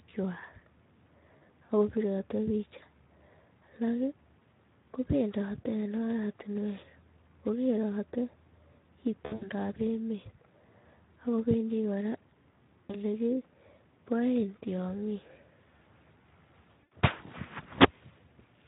oo birote picha, alak kobendote en oratinwek kokerote itondab emet ak kobendi kora elekiboen tiong'ik.